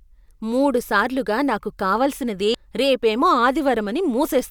మూడు సార్లుగా నాకు కావలసినదేదీ రేపేమో ఆదివారం అని మూసేస్తారు.